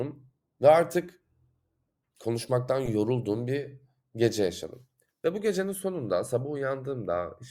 ve artık konuşmaktan yorulduğum bir gece yaşadım. Ve bu gecenin sonunda sabah uyandığımda hiçbir